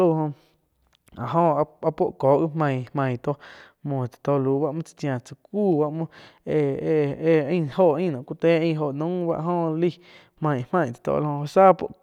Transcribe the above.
lau jóh áh jóh áh puo ko gi, mai-mai tóh muoh tsá to lauh cha chia tsá ku ba muoh eh-eh ain óho ku té ain óho naum báh go laih máin tsá to áh jo zah puoh